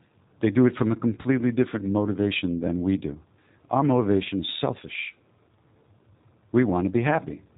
they do it from a completely different motivation than we do. Our motivation is selfish. We want to be happy.